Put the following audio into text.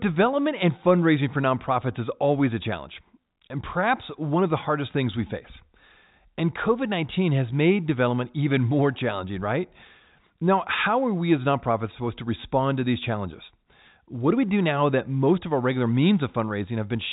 development and fundraising for nonprofits is always a challenge, and perhaps one of the hardest things we face. And COVID 19 has made development even more challenging, right? Now, how are we as nonprofits supposed to respond to these challenges? What do we do now that most of our regular means of fundraising have been